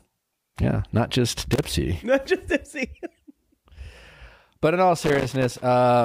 Yeah, not just Dipsea. Not just Dipsea. but in all seriousness, uh,